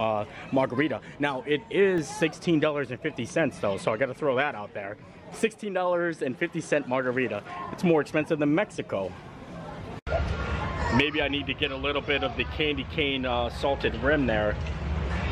uh, margarita. Now, it is $16.50 though, so I gotta throw that out there. $16.50 margarita. It's more expensive than Mexico. Maybe I need to get a little bit of the candy cane uh, salted rim there.